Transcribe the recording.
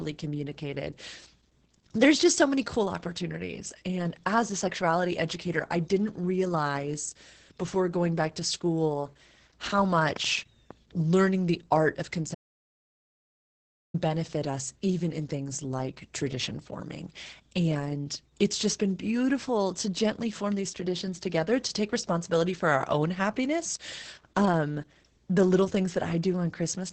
communicated there's just so many cool opportunities. And as a sexuality educator, I didn't realize before going back to school how much learning the art of consensual benefit us even in things like tradition forming. And it's just been beautiful to gently form these traditions together to take responsibility for our own happiness. Um, the little things that I do on Christmas